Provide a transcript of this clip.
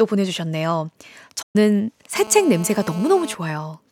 보내주셨네요. 저는 새 책 냄새가 너무너무 좋아요.